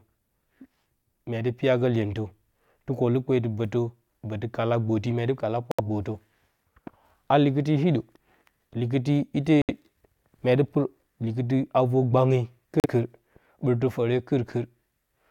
mya dɨ piyagə iyentə. Tukolukpeti-bətə bətt-kalagbəti, mya dɨ kalat hamɨnputa gbətə. Haa likɨti hidə, likɨti ite mya dɨ, likɨti a ver-gbange kɨr-kɨr ɓɨrɨt fəre kɨr-kɨr fare kɨr kɨr